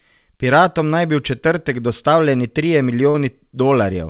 Piratom naj bi v četrtek dostavljeni trije milijoni dolarjev.